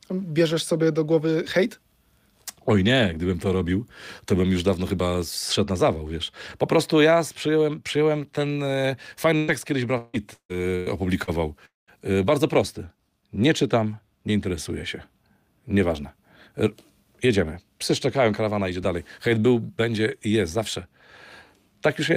Bierzesz sobie do głowy hejt? Oj nie, gdybym to robił, to bym już dawno chyba zszedł na zawał, wiesz. Po prostu ja przyjąłem, przyjąłem ten e, fajny tekst, kiedyś Brad Pitt e, opublikował. E, bardzo prosty. Nie czytam, nie interesuję się. Nieważne. R e, jedziemy. Psy szczekają, karawana idzie dalej. Hejt był, będzie i jest zawsze. Tak już